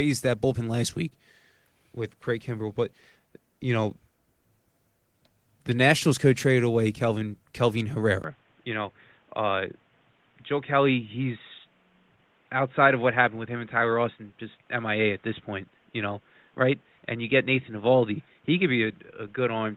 that bullpen last week with Craig Kimbrel, but you know the Nationals could trade away Kelvin Kelvin Herrera. You know, uh, Joe Kelly, he's outside of what happened with him and Tyler Austin, just MIA at this point. You know, right? And you get Nathan Eovaldi. He could be a, a good arm